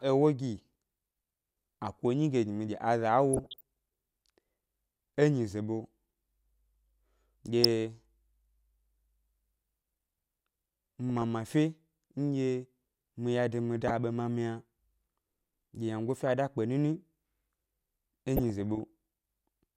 ewo gi a ko ʻnyi ge gi mi ge aza wo é nyize ɓe ɗye mi mama ʻfe nɗye mi ya de mi ʻda aɓe ma mi yna ɗye wyangofe a da kpe nini é nyize ɓe,